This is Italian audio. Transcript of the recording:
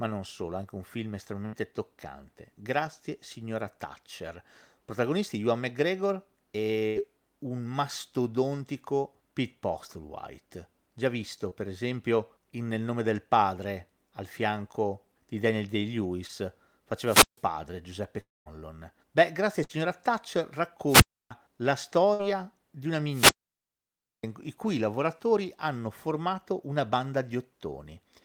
ma non solo, anche un film estremamente toccante. Grazie signora Thatcher. Protagonisti Ewan McGregor e un mastodontico Pete Postlewhite. Già visto, per esempio, in Nel nome del padre, al fianco di Daniel Day-Lewis, faceva padre, Giuseppe Conlon. Beh, grazie signora Thatcher racconta la storia di una in cui i lavoratori hanno formato una banda di ottoni